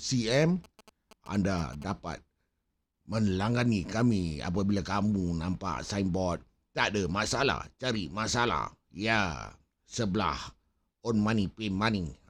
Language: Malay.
anda dapat melanggani kami apabila kamu nampak signboard tak ada masalah, cari masalah. Ya, sebelah on money, pay money.